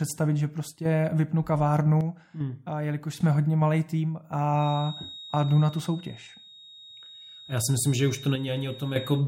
představit, že prostě vypnu kavárnu, hmm. a jelikož jsme hodně malý tým a, a jdu na tu soutěž. Já si myslím, že už to není ani o tom, jako